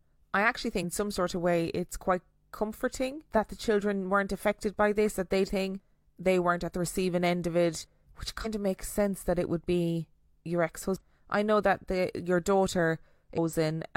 I actually think, in some sort of way, it's quite comforting that the children weren't affected by this, that they anything, they weren't at the receiving end of it, which kind of makes sense that it would be your ex I know that the your daughter closing